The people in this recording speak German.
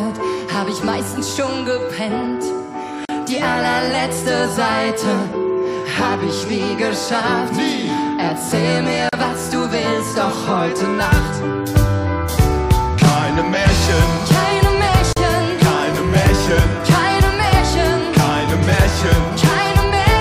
wird, hab ich meistens schon gepennt. Die allerletzte Seite hab ich nie geschafft. Nie. Erzähl mir, was du willst, doch heute Nacht keine Märchen. Keine Märchen. Keine Märchen. Keine Märchen. Keine Märchen. Keine